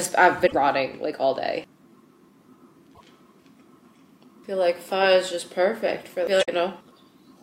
just, I've rotting like all day. I feel like pho is just perfect for feeling you know?